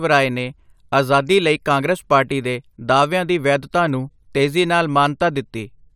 ਰਾਏ ਨੇ ਆਜ਼ਾਦੀ ਲਈ ਕਾਂਗਰਸ ਪਾਰਟੀ ਦੇ ਦਾਅਵਿਆਂ ਦੀ ਵੈਧਤਾ ਨੂੰ ਤੇਜ਼ੀ ਨਾਲ ਮਾਨਤਾ ਦਿੱਤੀ।